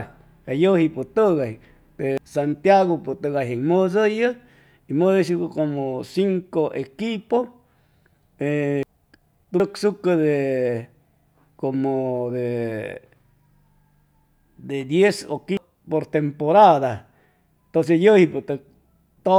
ca yʉjipʉtʉgay satiagupʉtʉgay jeeŋ mʉdʉyʉ y mʉdʉyshucʉ como cinco equipo e tumʉ chʉsucʉ de como de diez ʉ quince por temporada pʉs ye yʉjipʉ